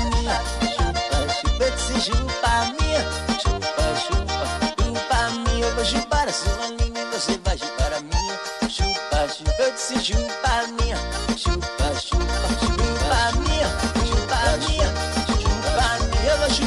minha Chupa, chupa que se chupa minha Chupa, chupa, chupa minha Eu vou chupar a sua língua e você vai chupar a minha Chupa, chupa que se chupa minha Chupa, chupa, chupa minha Chupa, chupa, chupa minha Eu vou